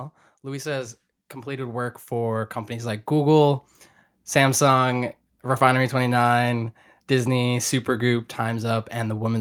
Louisa has completed work for companies like Google, Samsung, Refinery29, Disney, Supergroup, Time's Up, and the Women's